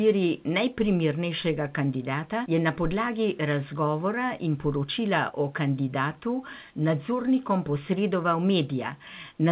najprimernejšega kandidata je na podlagi razgovora in poročila o kandidatu nadzornikom posredoval Medja,